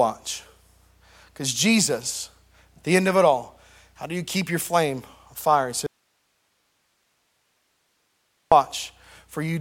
watch. Because Jesus, at the end of it all, how do you keep your flame fire? It says, watch, for you